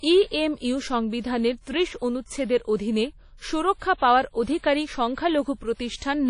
AMU সংবিধানের ত্রিশ এক অনুচ্ছেদের অধীনে সুরক্ষা পাওয়ার অধিকারী সংখ্যালঘু প্রতিষ্ঠান